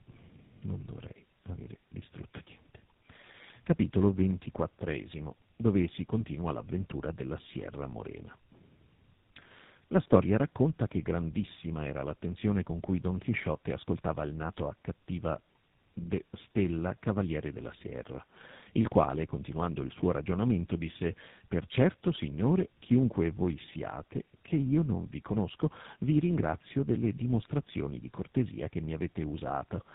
non dovrei avere distrutto niente. Capitolo 24, dove si continua l'avventura della Sierra Morena. La storia racconta che grandissima era l'attenzione con cui Don Chisciotte ascoltava il nato a cattiva de Stella Cavaliere della Sierra, il quale, continuando il suo ragionamento, disse Per certo, signore, chiunque voi siate, che io non vi conosco, vi ringrazio delle dimostrazioni di cortesia che mi avete usata